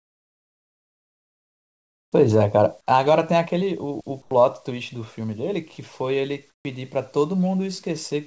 Pois é, cara. Agora tem aquele o, o plot twist do filme dele que foi ele pedir pra todo mundo esquecer